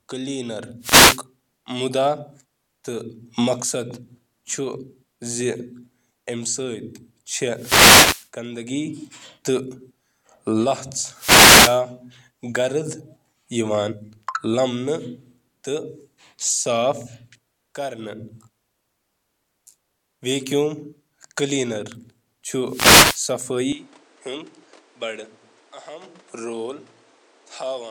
Cleaner کَمہِ مقصدٕچ کٲم چھِ کران؟ ویکیوم کلینرَن ہُنٛد مقصد چھُ فرش، قالین، اپہولسٹری، تہٕ فرنیچر ہِش سطحَو پٮ۪ٹھ گندٕ، گردِ تہٕ ملبہٕ ہٹاونہٕ خٲطرٕ استعمال یِوان کرنہٕ۔